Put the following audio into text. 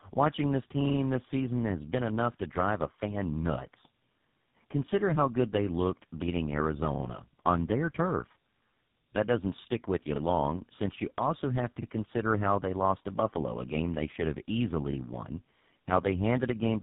Watching this team this season has been enough to drive a fan nuts. Consider how good they looked beating Arizona on their turf. That doesn't stick with you long, since you also have to consider how they lost to Buffalo, a game they should have easily won, how they handed a game